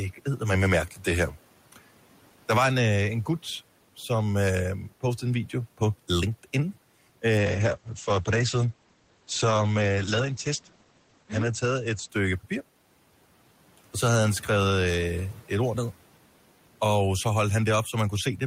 ikke eddermame med mærkeligt, det her. Der var en, øh, en gut, som øh, postede en video på LinkedIn øh, her for et par dage siden, som øh, lavede en test. Mm. Han havde taget et stykke papir, og så havde han skrevet øh, et ord ned, og så holdt han det op, så man kunne se det